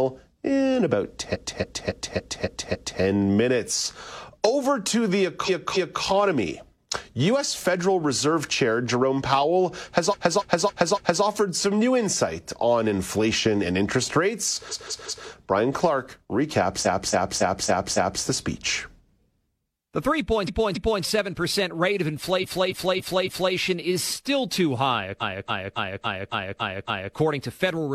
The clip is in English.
in about 10 minutes. Over to the economy. U.S. Federal Reserve Chair Jerome Powell has offered some new insight on inflation and interest rates. Brian Clark recaps the speech. The 3.7% rate of inflation is still too high, according to Federal